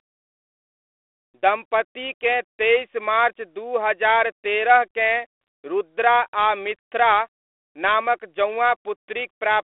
दम्पतिकेँ तेइस मार्च दू हजार तेरहकेँ रुद्रा आ मिथ्रा नामक जउआँ पुत्रीक प्राप्ति